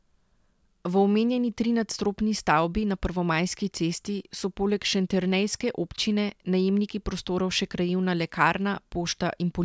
V omenjeni trinadstropni stavbi na Prvomajski cesti so poleg šentjernejske občine najemniki prostorov še krajevna lekarna, pošta in